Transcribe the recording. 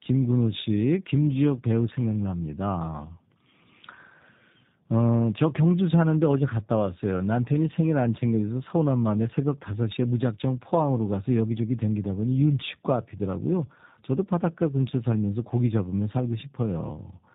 김군호 씨 김주혁 배우 생각납니다. 어, 저 경주 사는데 어제 갔다 왔어요. 남편이 생일 안 챙겨줘서 서운한 마음에 새벽 5시에 무작정 포항으로 가서 여기저기 댕기다 보니 윤치과 앞이더라고요. 저도 바닷가 근처 살면서 고기 잡으면 살고 싶어요.